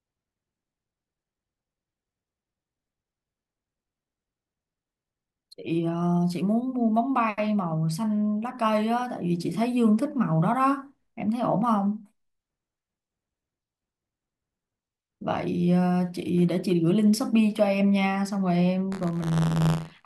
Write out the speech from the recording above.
chị ờ, chị muốn mua bóng bay màu xanh lá cây á tại vì chị thấy Dương thích màu đó đó em thấy ổn không Vậy ờ, chị để chị gửi link Shopee cho em nha, xong rồi em rồi mình